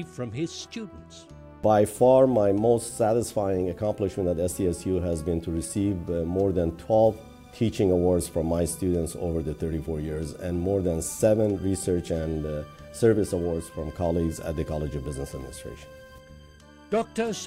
from his students. By far, my most satisfying accomplishment at SDSU has been to receive uh, more than 12 teaching awards from my students over the 34 years and more than seven research and uh, service awards from colleagues at the College of Business Administration. Dr.